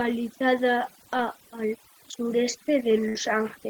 localizada a al sureste de Los